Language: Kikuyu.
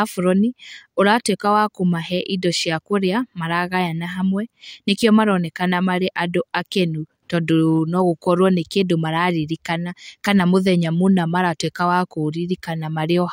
aburoni ũratwĩka wa kũmahe indo cia kũrĩa maragayana hamwe nĩkĩo maronekana marĩ andũ akenu, tondũ no gũkorwo nĩ kĩndũ mararirikana kana mũthenya maratwĩka a kũũririkana marĩ o